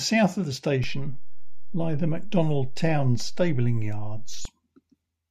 south of the station, lie the Macdonaldtown Stabling Yards.